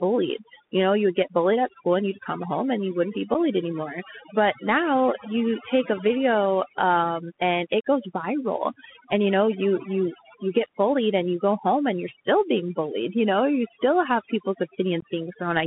bullied, you know, you would get bullied at school and you'd come home and you wouldn't be bullied anymore. But now you take a video um, and it goes viral and you know you you you get bullied and you go home and you're still being bullied, you know, you still have people's opinions being thrown at